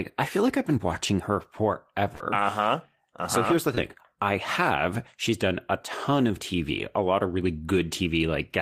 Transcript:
like, I feel like I've been watching her forever. Uh huh. Uh-huh. So uh-huh. here's the thing. I have. She's done a ton of TV, a lot of really good TV, like guest